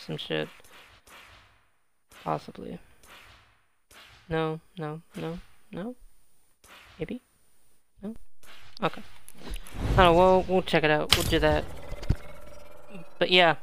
some shit. Possibly. No, no, no, no. Maybe? No? Okay. I don't know, we'll, we'll check it out. We'll do that. But yeah,